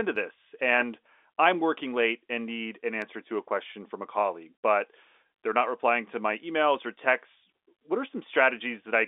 end of this and I'm working late and need an answer to a question from a colleague, but they're not replying to my emails or texts. What are some strategies that I